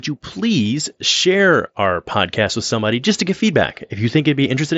would you please share our podcast with somebody just to get feedback? If you think it'd be interested